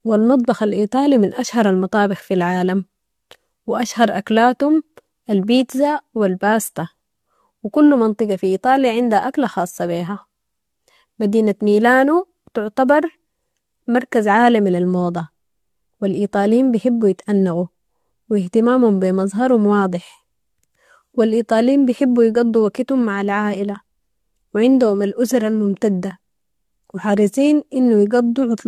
و المطبخ الإيطالي من اشهر المطابخ في العالم و اشهر اكلاتهم البيتزا و الباستا و كل منطقة في ايطاليا عندها اكلة خاصة بيها. مدينة ميلانو، تعتبر مركز عالمي للموضة و الايطاليين بحبوا يتانقوا و اهتمامهم بي مظهرهم واضح و الإيطاليين بحبوا يقضوا وقتهم مع العائلة و عندهم الاسر الممتدة و حريصين انو يقضوا عطلة